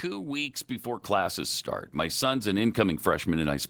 two weeks before classes start. My son's an incoming freshman, and I